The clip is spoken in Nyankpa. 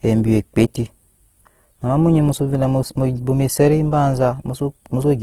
bi we akpaa eti amma mu nyi muzu veɛ n mu bwoma ezet bainza muzi